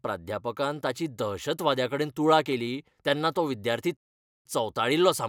प्राध्यापकान ताची दहशतवाद्याकडेन तुळा केली तेन्ना तो विद्यार्थी चवताळिल्लो